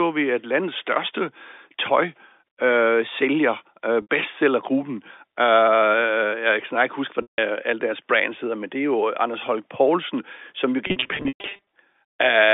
vi, at landets største tøj øh, sælger, øh, bestsellergruppen, Øh, jeg kan ikke huske, hvad er, alle deres brands hedder, men det er jo Anders Holk Poulsen, som jo gik i panik øh,